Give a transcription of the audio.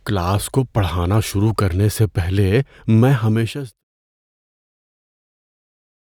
Class کو پڑھانا شروع کرنے سے پہلے میں ہمیشہ اضطراب محسوس کرتا ہوں۔